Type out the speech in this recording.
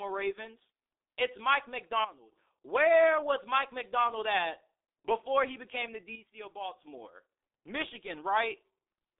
Ravens? It's Mike Macdonald. Where was Mike Macdonald at before he became the DC of Baltimore? Michigan, right?